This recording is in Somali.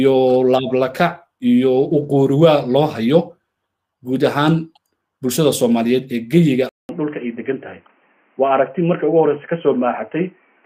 iyo laablakac iyo uquuriwaa loo hayo guud ahaan bulshada soomaaliyeed ee geyiga ama dhulka ay degan tahay waa aragti marka ugu horreysa ka soo maaxatay